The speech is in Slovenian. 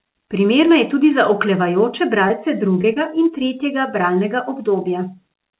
Primerna je tudi za oklevajoče bralce drugega in tretjega bralnega obdobja.